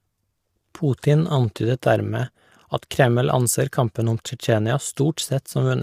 Putin antydet dermed at Kreml anser kampen om Tsjetsjenia stort sett som